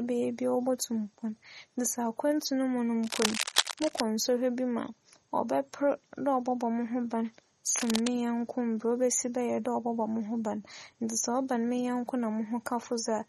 yɛbɛyɛ biara botu mpͻn. Ntsi sɛ akwantu no mu mpo no, mokͻ nsͻhwɛ bi mu a, ͻbɛper dɛ ͻbͻbͻ moho ban sen me nyɛnko mbrɛ obesi bͻbͻ moho ban. Ntsi sɛ ͻba no me nyɛnko na moho kafo dze a,